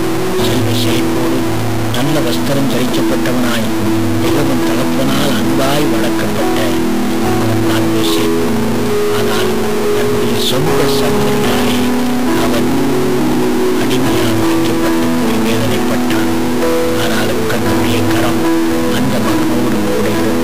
செல்வ செழிப்போடு நல்ல வஸ்திரம் தரிக்கப்பட்டவனாய் மிகவும் தகப்பனால் அன்பாய் வளர்க்கப்பட்ட மகன்தான் ஜோசேப்பு ஆனால் தன்னுடைய சொந்த சகோதரர்களாலே அவன் அடிமையாக விற்கப்பட்டு போய் வேதனைப்பட்டான் ஆனாலும் கத்துடைய கரம் அந்த மகனோடு கூட இருந்து